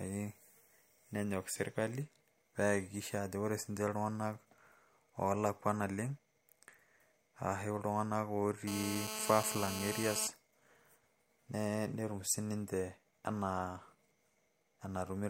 naji nenyok sirkali paa ore iltunganak oolakua naleng, netum sii ninche anaa enatumito